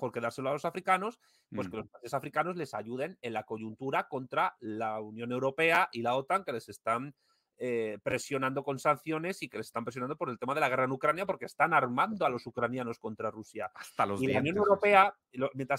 que dárselo a los africanos, pues que los países africanos les ayuden en la coyuntura contra la Unión Europea y la OTAN que les están eh, presionando con sanciones y que les están presionando por el tema de la guerra en Ucrania porque están armando a los ucranianos contra Rusia. Hasta los y la Unión Europea, mientras